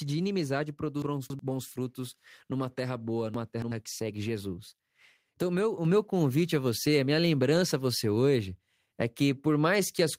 de inimizade produz bons frutos numa terra boa, numa terra que segue Jesus. Então, o meu, o meu convite a você, a minha lembrança a você hoje, é que por mais que as